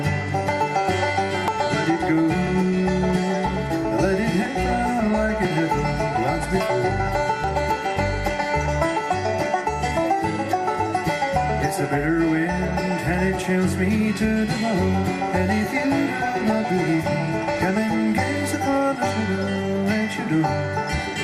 Let it go, let it happen like it happened once before. It's a better way and it chills me to the bone. And if you do not believe me, come and gaze upon the shadow that